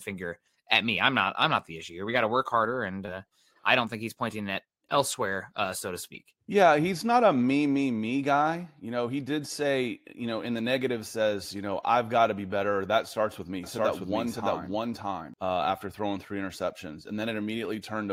finger at me. I'm not, I'm not the issue here. We got to work harder. And uh, I don't think he's pointing at elsewhere, uh, so to speak. Yeah, he's not a me, me, me guy. You know, he did say, you know, in the negative says, you know, I've got to be better. That starts with me. He said that one time uh, after throwing three interceptions, and then it immediately turned